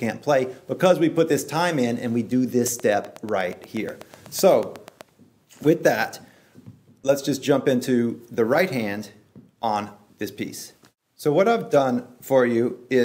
can't play because we put this time in and we do this step right here. So with that, let's just jump into the right hand on this piece. So what I've done for you